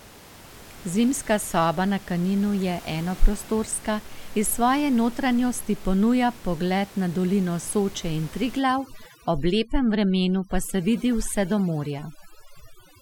Zimska soba na Kaninu je enoprostorska, iz svoje notranjosti ponuja pogled na dolino Soče in Triglav, ob lepem vremenu pa se vidi vse do morja.